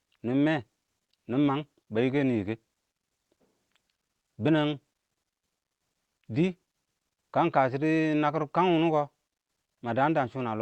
nɪ mɛɛ, nɪ məng bə yɪkɛnɪ-yɪkɛ, bɪnɛng dɪ kə ɪng kəsɔ dɪ nəkɪr kəng wʊnʊ kɔ, mə dəən-dəən shʊn ə